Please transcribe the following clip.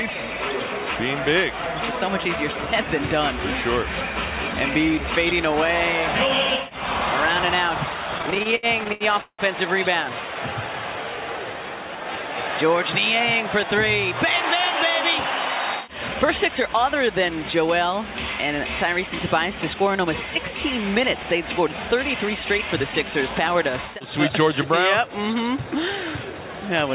face being big. It's so much easier said than done. For sure. Embiid fading away. Around and out. Niang the offensive rebounds. George Niang for three. Bang, bang! First are other than Joel and Tyrese and Tobias to score in almost 16 minutes. They'd scored 33 straight for the Sixers, powered us. Sweet Georgia Brown. yep. Mm-hmm. That would